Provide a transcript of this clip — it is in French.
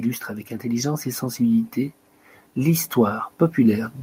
illustrent avec intelligence et sensibilité l’histoire populaire